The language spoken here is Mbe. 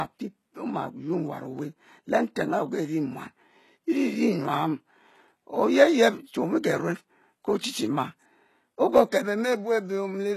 oma yuen mar oweh le nten e;operi muan iriri nyuam oyeb yeb che omi geruen ke ochi chi ma ogokel beh meh abue abe omili